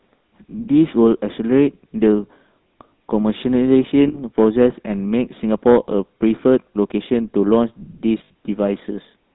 this will accelerate the commercialisation process and make Singapore a preferred location to launch these devices